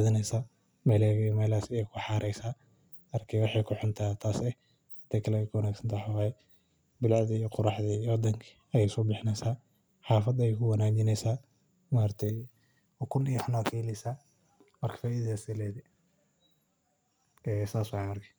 marka te kuxuntahay tas waye marka waxaa keheleysa xafada ayey ku qurxineysa ukun aya kaheleysa waa ibineysa lacag aya kaheleysa marka sithas ayey uficantahay faidhadedana lama sokowi karo.